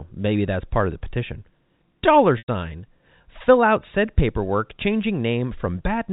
Maybe that's part of the petition. Dollar sign. Fill out said paperwork changing name from Bad